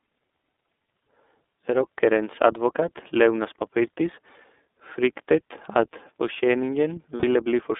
Rockerens advokat, Leonas Papirtis, fryktet at påkjenningen ville bli for